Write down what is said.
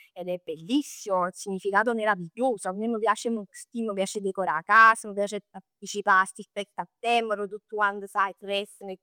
ed è bellissimo, il significato meraviglioso. A me m' piace 'e m' vestì, m' piace 'e decorà 'a casa, m' piace 'e partecipà a sti feste a tema, arò tutt quant saje s' vesteno,